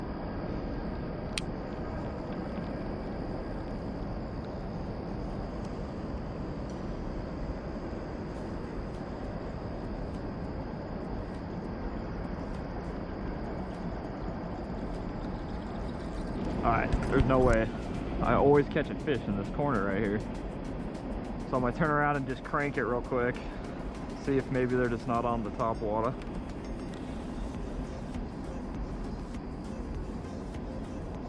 Alright, there's no way. I always catch a fish in this corner right here. So I'm gonna turn around and just crank it real quick. See if maybe they're just not on the top water.